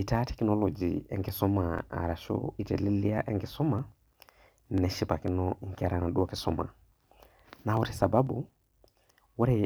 eitaa technology enkisuma arashu itelelia enkisuma, neshipakino inkera enaduo kisuma. Na ore sababu, ore